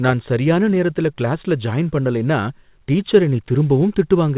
நான் சரியான நேரத்துல கிளாஸ்ல ஜாயின் பண்ணலைன்னா, டீச்சர் என்னை திரும்பவும் திட்டுவாங்க.